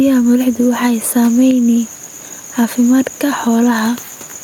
Biyaha milixdu waxay saameeyaan caafimaadka xoolaha.